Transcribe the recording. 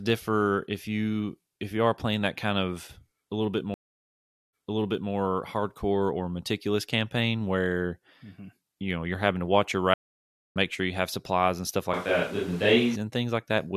differ if you if you are playing that kind of a little bit more hardcore or meticulous campaign where mm-hmm. you know you're having to watch your rations make sure you have supplies and stuff like that then the days and things like that